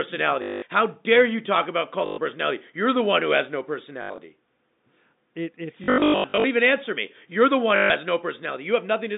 personality? How dare you talk about cult personality? You're the one who has no personality. It, it's You're the one. Don't even answer me. You're the one has no personality. You have nothing to